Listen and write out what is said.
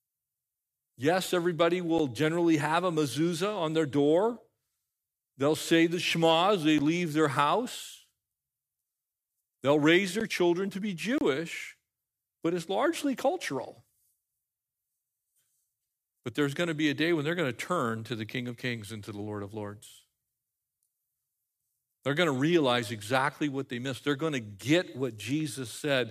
Yes, everybody will generally have a mezuzah on their door. They'll say the Shema as they leave their house. They'll raise their children to be Jewish, but it's largely cultural. But there's going to be a day when they're going to turn to the King of Kings and to the Lord of Lords. They're going to realize exactly what they missed. They're going to get what Jesus said